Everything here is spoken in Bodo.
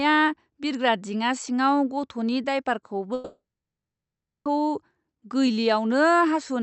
बिरग्रा दिङा सिङाव गथ'नि दायपारखौ बिखौ गैलीयावनो हासुहोनायसै!